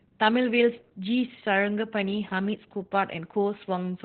Thamizhavel G Sarangapani Hamid Supaat and Koh Guan